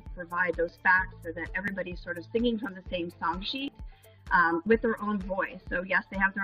provide those facts so that everybody's sort of singing from the same song sheet um, with their own voice. So, yes, they have their